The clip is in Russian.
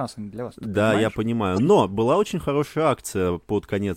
нас, а не для вас. да, понимаешь? я понимаю. Но была очень хорошая акция под конец